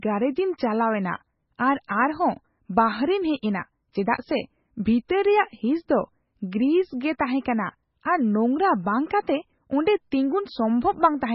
ᱜᱟᱨᱮᱡ ᱤᱧ ᱪᱟᱞᱟᱣ ᱮᱱᱟ ᱟᱨ ᱟᱨᱦᱚᱸ ᱵᱟᱦᱨᱮᱧ ᱦᱮᱡ ᱮᱱᱟ ᱪᱮᱫᱟᱜ ᱥᱮ ᱵᱷᱤᱛᱟᱹᱨ ᱨᱮᱭᱟᱜ ᱦᱤᱸᱥ ᱫᱚ ᱜᱨᱤᱥ ᱜᱮ ᱛᱟᱦᱮᱸᱠᱟᱱᱟ ᱟᱨ ᱱᱚᱝᱨᱟ ᱵᱟᱝ ᱠᱟᱛᱮ ᱚᱸᱰᱮ ᱛᱤᱸᱜᱩᱱ ᱥᱚᱢᱵᱷᱚᱵ ᱵᱟᱝ ᱛᱟᱦᱮᱸ